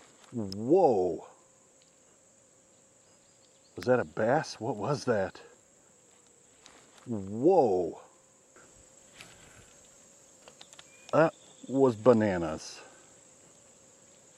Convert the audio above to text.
Whoa! Was that a bass? What was that? Whoa! That was bananas.